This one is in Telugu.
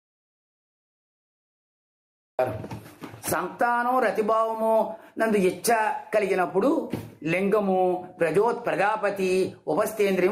సంతానం రతిభావము నందు ఇచ్చ కలిగినప్పుడు లింగము ప్రజోత్ ప్రజాపతి ఉపస్థేంద్రియము